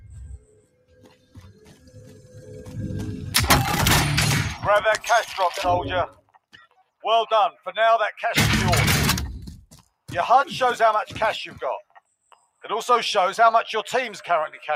Grab that cash drop, soldier. Well done. For now, that cash is yours. Your HUD shows how much cash you've got. It also shows how much your team's currently